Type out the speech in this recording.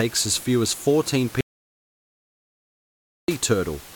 takes as few as 14 pieces sea turtle.